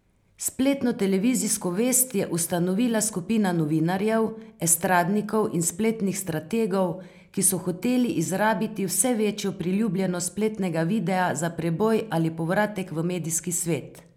Spletno televizijsko vest je ustanovila skupina novinarjev, estradnikov in spletnih strategov, ki so hoteli izrabiti vse večjo priljubljenost spletnega videa za preboj ali povratek v medijski svet.